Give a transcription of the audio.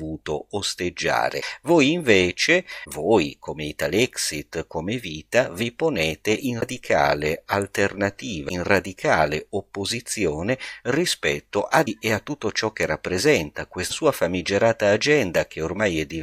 dovuto osteggiare. Voi invece, voi come Italexit, come Vita, vi ponete in radicale alternativa, in radicale opposizione rispetto a e a tutto ciò che rappresenta questa sua famigerata agenda che ormai è